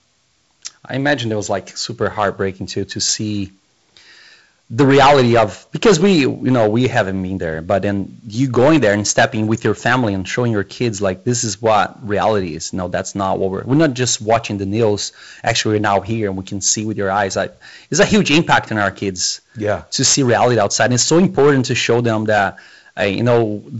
I imagine it was like super heartbreaking too to see the reality of because we you know we haven't been there but then you going there and stepping with your family and showing your kids like this is what reality is no that's not what we're we're not just watching the news actually we're now here and we can see with your eyes Like it's a huge impact on our kids yeah to see reality outside and it's so important to show them that uh, you know the